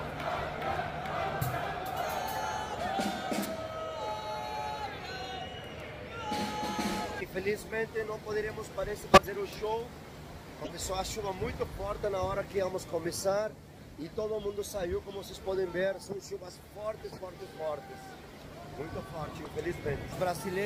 Infelizmente não poderemos, parece, fazer o show. Começou a chuva muito forte na hora que íamos começar e todo mundo saiu, como vocês podem ver, são chuvas fortes, fortes, fortes. Muito forte, infelizmente. Os brasileiros